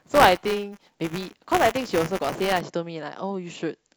so I think maybe cause I think she also got say lah she told me like oh you should